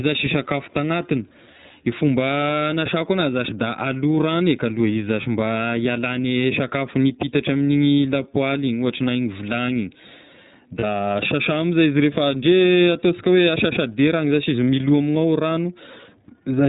zashy e sakafo tagnatiny, e fomba agnasako anazy zashy da alo ragno eky aloha io zashy mba hialan'ny sakafo nipitatra amin'igny lapoaly igny ohatra na igny vilagny igny, da sasa amzay izy rehefa ndre ataonsika hoa asasadera agny izy zashy milo amign'ny ao ragno, zay